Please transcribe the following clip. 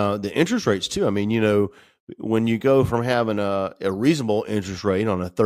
uh, the interest rates too. I mean, you know, when you go from having a, a reasonable interest rate on a thirty